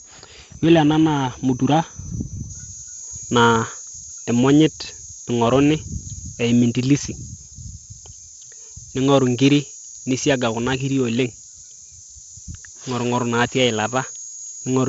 Yiolo ena naa mutura, naa imonyit ing'oruni, emintilisi. Ning'oru nkiri, nisiaga kuna kiri oleng'. Ning'orung'oru natii eilata, ning'oru